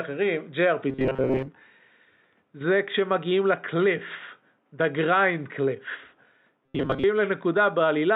אחרים, JRPG אחרים, זה כשמגיעים לקליף, the grind קליף. כי מגיעים לנקודה בעלילה